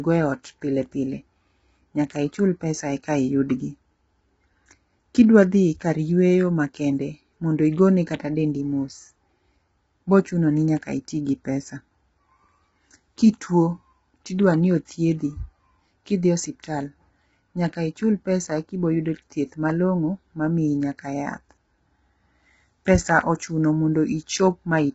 go e ot pile pile nyaka ichul pesa eka iyud gi. Kidwa dhi kar yweyo makende mondo igone kata dendi mos bochuno ni nyaka iti gi pesa, kituo tidwa ni othiedhi kidhie e osiptal nyaka ichul pesa ekiboyudo thieth malong'o mamiyi nyaka yath. Pesa ochuno mondo ichop